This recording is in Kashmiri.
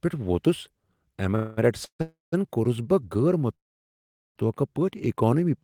پیٹھ ووتس ایمریٹسن کورس بہٕ غیر متوقع پٲٹھۍ اکانومی